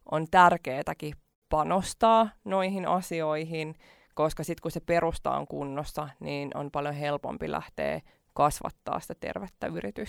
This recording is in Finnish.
on tärkeääkin panostaa noihin asioihin, koska sitten kun se perusta on kunnossa, niin on paljon helpompi lähteä kasvattaa sitä tervettä yritystä.